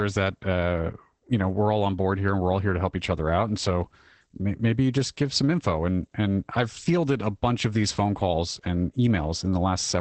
is that uh, you know we're all on board here and we're all here to help each other out and so maybe you just give some info and and I've fielded a bunch of these phone calls and emails in the last